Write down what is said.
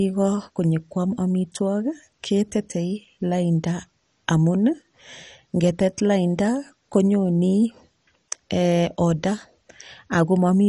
piko konyikwam omitwok ketetei lainda amun ngetet lainda konyoni order ako momii